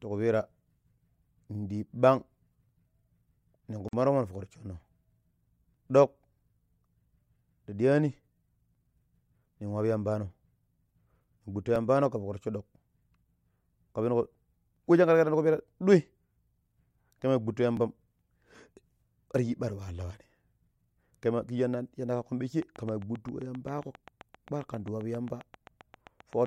ti kuppira nin ɗii ɓan nin kuma toomo fok rossono, ɗok nda diyaani nin wapu yamba no nin gwettu yambano ka fok rosso ɗok ka penko we shinka ta kerani ti kupira ɗoi kama gbutto yamba kar sai bara waala wani kem kiji shana shana kakkon ɓesha kama gbuttu yambako kwar kandi wapu yamba fok